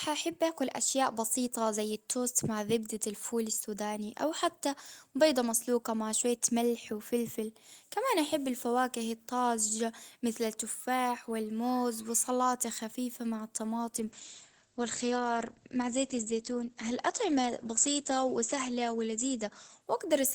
أحب آكل أشياء بسيطة، زي التوت مع زبدة الفول السوداني، أو حتي بيضة مسلوقة مع شوية ملح وفلفل، كمان أحب الفواكه الطازجة، مثل التفاح، والموز والسلاطة الخفيفة مع الطماطم والخيار مع زيت الزيتون، هالأطعمة بسيطة وسهلة، ولذيذة وأقدر